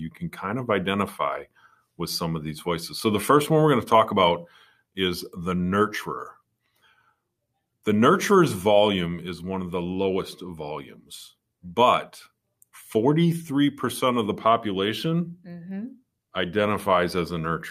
you can kind of identify with some of these voices so the first one we're going to talk about is the nurturer the nurturer's volume is one of the lowest volumes but 43% of the population mm-hmm. identifies as a nurturer.